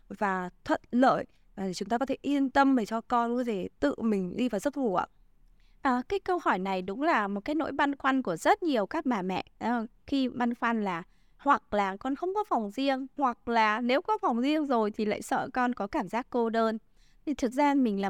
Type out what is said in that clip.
và thuận lợi để chúng ta có thể yên tâm để cho con có thể tự mình đi vào giấc ngủ ạ à, cái câu hỏi này đúng là một cái nỗi băn khoăn của rất nhiều các bà mẹ à, khi băn khoăn là hoặc là con không có phòng riêng hoặc là nếu có phòng riêng rồi thì lại sợ con có cảm giác cô đơn thì thực ra mình là